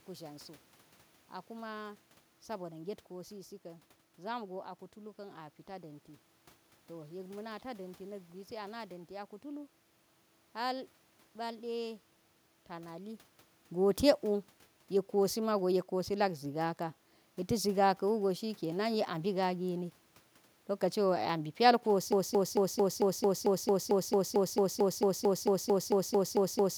dlakushan so kuma nv gyet kosi sikin zam go a kufulu ka̱n a pita dinti to yek ma̱ nata dan ti a kutulu hal bal de tana li tak u yek kos imago yek kosi lak ziga ka yet ta ziga ka̱ wu go shikenan yek a mb inga ngini lokaci wo yek a mbi pyal kosi